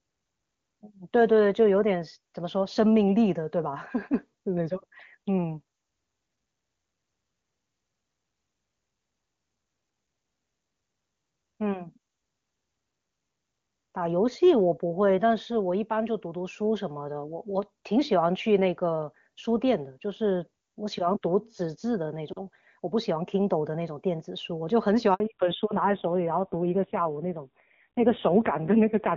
对对对，就有点怎么说生命力的，对吧？那种，嗯嗯，打游戏我不会，但是我一般就读读书什么的。我我挺喜欢去那个书店的，就是我喜欢读纸质的那种，我不喜欢 Kindle 的那种电子书。我就很喜欢一本书拿在手里，然后读一个下午那种，那个手感跟那个感